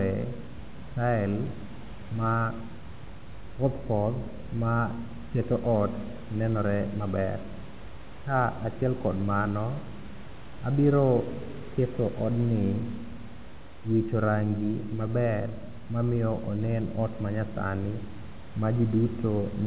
tile ma pothpoth maketo ot nenore maber. Kaachiel kod mano, abiro keto odni wicho rangi maber mamiyo onen ot manyasni ma ji duto